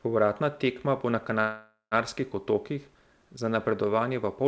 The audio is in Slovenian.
Povratna tekma bo na Kanarskih otokih, za napredovanje v